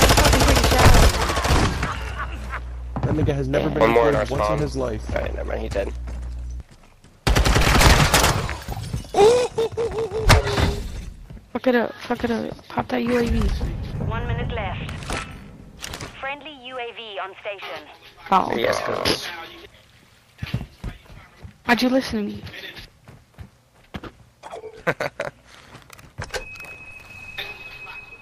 fucking take a shower nigga has never yeah, been one once spawn. in his life. Alright, never mind, he dead. Fuck it up, fuck it up. Pop that UAV. One minute left. Friendly UAV on station. Oh. Yes, Why'd you listen to me?